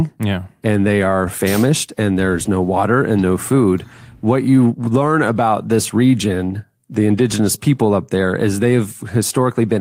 Yeah. And they are famished, and there's no water and no food. What you learn about this region, the indigenous people up there, is they have historically been